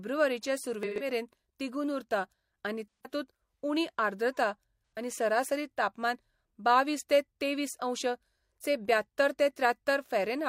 फेब्रुवारीचे सुरवेमेरेन तिगून उरता आनी तातूंत उणी आर्द्रता आनी सरासरी तापमान बावीस ते तेवीसअंश से ब्यात्तर ते त्र्यात्तर फॅरॅनहायट